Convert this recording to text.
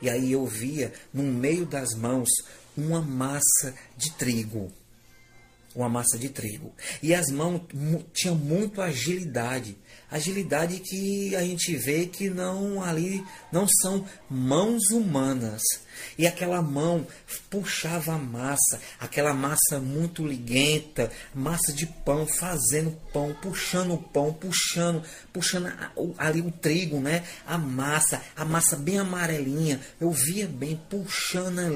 E aí eu via no meio das mãos uma massa de trigo. Uma massa de trigo. E as mãos tinham muito agilidade. Agilidade que a gente vê que não ali não são mãos humanas. E aquela mão puxava a massa, aquela massa muito liguenta, massa de pão, fazendo pão, puxando o pão, puxando, puxando ali o trigo, né? A massa, a massa bem amarelinha. Eu via bem puxando